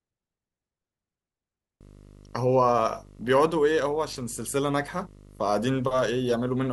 هو بيقعدوا ايه هو عشان السلسلة ناجحة فقاعدين بقى ايه يعملوا منه